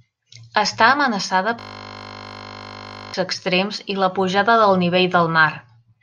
Està amenaçada extrems i la pujada del nivell del mar.